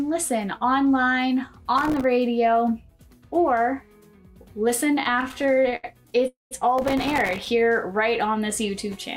listen online, on the radio, or listen after it's all been aired here right on this YouTube